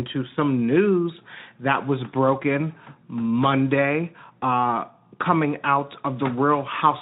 into some news that was broken Monday. Uh, coming out of the Real